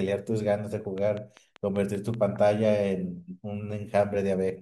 tus ganas de jugar, convertir tu pantalla en un enjambre de abejas.